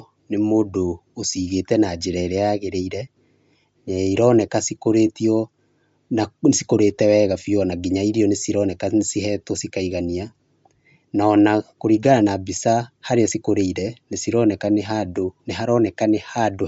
nĩ mũndũ ũcigĩte na njĩra ĩrĩa yagĩrĩire na ironeka cikũrete wega biũ ona nginya irio nĩ cironeka cihetwo cikaigania, na ona kũringana na mbica harĩa cikũrĩire nĩ cironeka, nĩ haroneka nĩ handũ